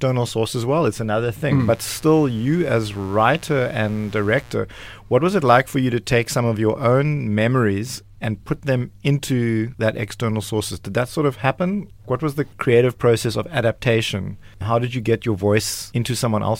external source as well. It's another thing. Mm. But still, you as writer and director, what was it like for you to take some of your own memories and put them into that external sources? Did that sort of happen? What was the creative process of adaptation? How did you get your voice into someone else's